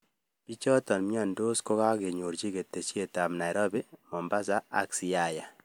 Bichoton miondos kokanyorchi keteshet abbNairobi, Mombasaak Siaya